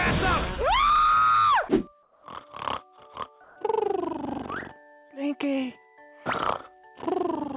ass up! Ah! Pinky.